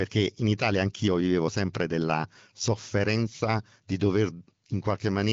perché in Italia anch'io vivevo sempre della sofferenza di dover in qualche